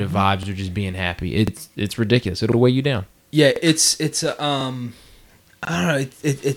mm-hmm. vibes or just being happy. It's it's ridiculous. It'll weigh you down. Yeah, it's it's uh, um, I don't know. It, it,